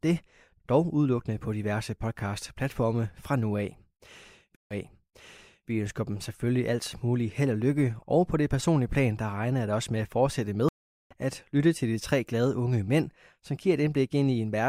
det, dog udelukkende på diverse podcast-platforme fra nu af. Vi ønsker dem selvfølgelig alt muligt held og lykke, og på det personlige plan, der regner jeg det også med at fortsætte med at lytte til de tre glade unge mænd, som giver et indblik ind i en